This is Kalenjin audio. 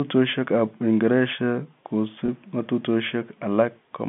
ng'atuutoshek ap uingereseet koosuup ng'atuutoshek alak